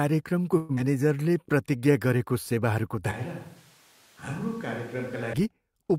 कार्यक्रमको म्यानेजरले प्रतिज्ञा गरेको सेवाहरूको दायरा हाम्रो कार्यक्रमका लागि